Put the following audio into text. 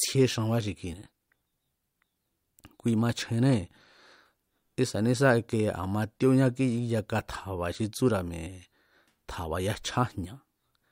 tsjíé xanba xi kuine̱, kui machjennée̱ ísa̱ní sá ike a̱ ma tíóñá kíyaka tja̱ba̱ xi tsúra̱ mi̱e̱, tja̱ba̱ ya chjájña̱,